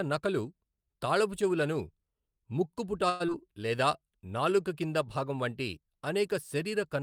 నకలు తాళపుచెవులను ముక్కు పుటాలు లేదా నాలుక కింది భాగం వంటి అనేక శరీర